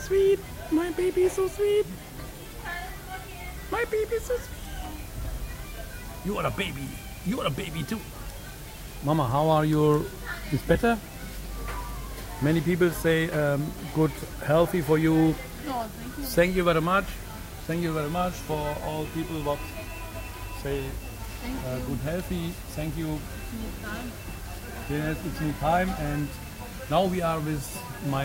sweet. My baby's so sweet. My baby's so sweet. You are a baby. You are a baby too. Mama, how are you? Is better? Many people say um, good, healthy for you. No, thank you. Thank you very much. Thank you very much for all people what say uh, good, healthy. Thank you. It's time. Yes, it's me time, and now we are with my